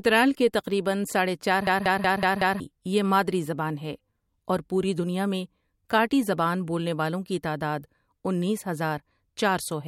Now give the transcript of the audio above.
چترال کے تقریبا ساڑے چار کی یہ مادری زبان ہے اور پوری دنیا میں کاٹی زبان بولنے والوں کی تعداد انیس ہزار چار سو